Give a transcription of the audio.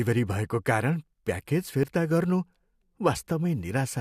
delivery भएको कारण package फिर्ता गर्नु वास्तवमै